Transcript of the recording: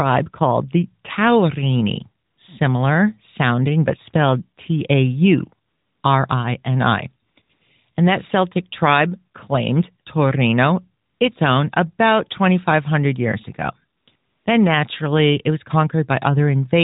tribe called the Taurini, similar sounding but spelled T A U R I N I. And that Celtic tribe claimed Torino its own about 2,500 years ago. Then naturally, it was conquered by other